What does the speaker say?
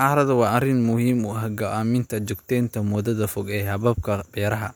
carradu waa arrin muhiim u ah go'aaminta joogteynta muddada fog ee hababka beeraha.